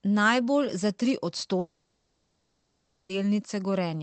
Najbolj, za tri odstotke, delnice Gorenja.